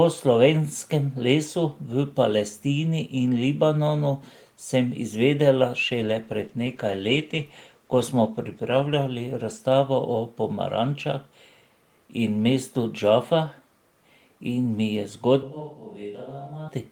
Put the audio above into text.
slovenskem lesu v Palestini in Libanonu sem izvedela šele pred nekaj leti, ko smo pripravljali razstavo o pomarančah in mestu Džafa in mi je zgodbo povedala mati.